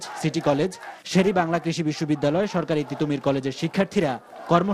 city college Sher-e-Bangla কৃষি বিশ্ববিদ্যালয় সরকারি তিতুমির কলেজের শিক্ষার্থীরা